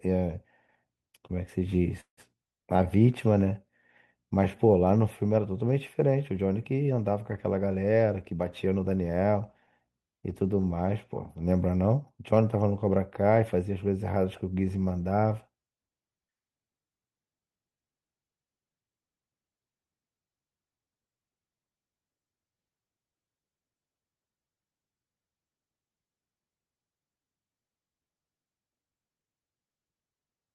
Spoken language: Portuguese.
é, como é que se diz? A vítima, né? Mas, pô, lá no filme era totalmente diferente. O Johnny que andava com aquela galera, que batia no Daniel. e tudo mais, pô. Não lembra não? Johnny tava no Cobra Kai, fazia as coisas erradas que o Gizzy mandava.